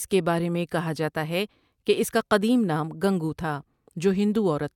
اس کے بارے میں کہا جاتا ہے کہ اس کاقدیم نام گنگو تھا جو ہندو عورت